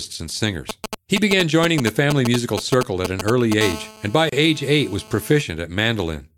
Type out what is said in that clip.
and singers. He began joining the family musical circle at an early age, and by age eight was proficient at mandolin.